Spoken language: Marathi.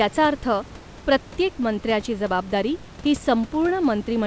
याचा अर्थ प्रत्येक मंत्र्याची जबाबदारी ही संपूर्ण